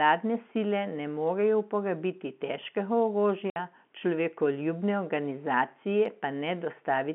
vladne sile ne morejo uporabiti težkega orožja, človekoljubne organizacije pa ne dostaviti